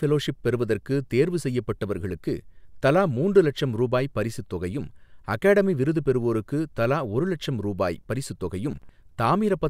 fellowship பெறுவதற்கு தேர்வு செய்யப்பட்டவர்களுக்கு தலா மூன்று லட்சம் ரூபாய் பரிசுத் தொகையும், அகாடமி விருது பெறுவோருக்கு தலா ஒரு லட்சம் ரூபாய் பரிசுத் தொகையும், தாமிரப்